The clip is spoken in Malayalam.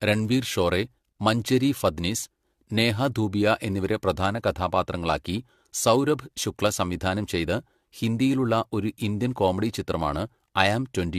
രൺവീർ ഷോറെ, മഞ്ജരി ഫദ്നിസ്, നേഹ ധൂപിയ എന്നിവരെ പ്രധാന കഥാപാത്രങ്ങളാക്കി സൗരഭ് ശുക്ല സംവിധാനം ചെയ്ത ഹിന്ദിയിലുള്ള ഒരു ഇന്ത്യൻ കോമഡി ചിത്രമാണ് ഐ ആം ട്വന്റി